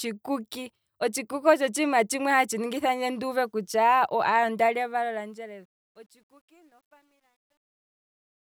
otshikuki, otshikuki otsho otshiima hatshi monilitha ndje kutya, aye ondalya evalo landje lela, otshikuku, ofamily handje nookuume